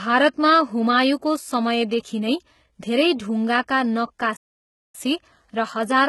भारतमा हुमायूँको समयदेखि नै धेरै ढुङ्गाका नक्कासी र हजारौँ